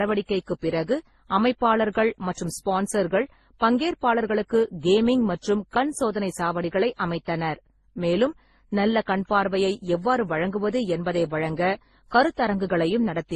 நடவடிக்கைக்குப் பிறகு, அமைப்பாளர்கள் மற்றும் ஸ்பான்சர்கள் பங்கேற்பாளர்களுக்கு கேமிங் மற்றும் கண் சோதனை சாவடிகளை அமைத்தனர், மேலும் நல்ல கண்பார்வையை எவ்வாறு வழங்குவது என்பதை வழங்க கருத்தரங்குகளையும்